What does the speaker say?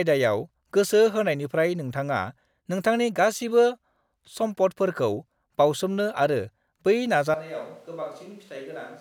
आयदायाव गोसो होनायनिफ्राय नोंथाङा नोंथांनि गासिबो सम्फदफोरखौ बावसोमनो आरो बै नाजानायाव गोबांसिन फिथाइगोनां